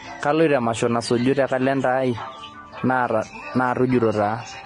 kaloito emasho nasuju te kalenda aai na tujuto taa